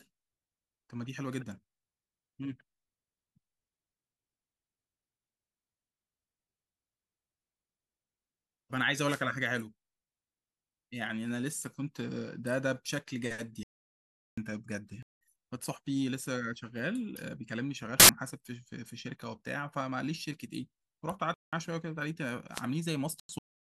دي طب ما دي حلوه جدا مم. طب انا عايز اقول لك على حاجه حلوه يعني انا لسه كنت ده ده بشكل جد انت بجد واحد صاحبي لسه شغال آه، بيكلمني شغال في محاسب في في, في شركه وبتاع فمعليش شركه ايه رحت قعدت معاه شويه كده لقيت عاملين زي مصنع